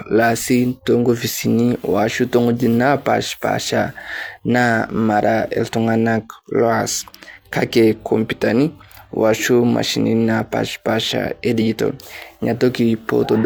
laasi toonkopisin ashu too wuejitin naapashpasha naa mara iltunganak loaskake kompitani washu mashini napashpasha inapetididoyie